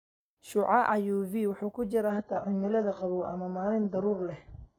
Shucaaca UV wuxuu ku jiraa xitaa cimilada qabow ama maalin daruuro leh.